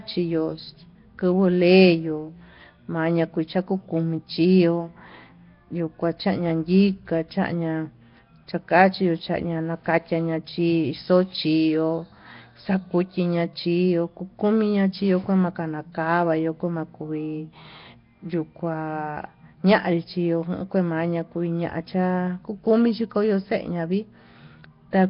kuvuu leyuu, maya kuchami kuyi chio yuu kuachaña yika chaña'a chakachi yuu kuachaña chakachi chi xochió, xakuchi na'a chió komi na'a chió naxama kaña koña ya'a kué yuu kua ñanri chió maña kui nachá, kukumi xuu kuño xeña'a vii